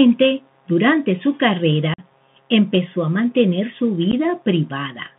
durante su carrera, empezó a mantener su vida privada.